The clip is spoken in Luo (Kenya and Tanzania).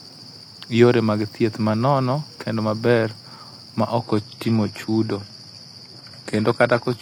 yore mag thieth manono kendo maber maok otimo chudo, kendo kata ka